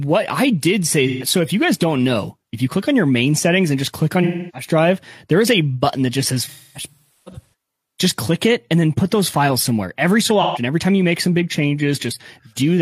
what I did say So if you guys don't know, if you click on your main settings and just click on drive, there is a button that just says flash backup just click it and then put those files somewhere every so often every time you make some big changes just do